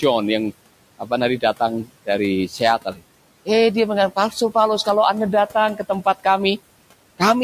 John yang kapan hari datang dari Seattle itu. Eh, dia mengatakan, Pastor Paulus, kalau Anda datang ke tempat kami, kami